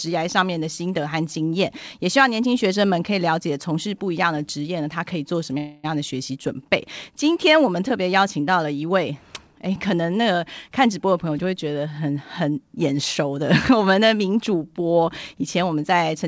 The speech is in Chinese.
职业上面的心得和经验。也希望年轻学生们可以了解从事不一样的职业呢，他可以做什么样的学习准备。今天我们特别邀请到了一位。哎，可能那个看直播的朋友就会觉得很很眼熟的，我们的名主播，以前我们在曾